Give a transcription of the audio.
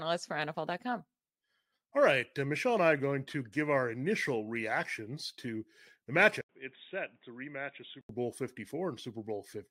analyst for NFL.com. All right, uh, Michelle and I are going to give our initial reactions to the matchup. It's set. It's a rematch of Super Bowl 54 and Super Bowl